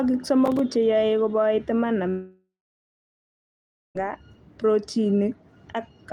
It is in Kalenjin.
somoku che yoe koboit iman wanga, protinik ak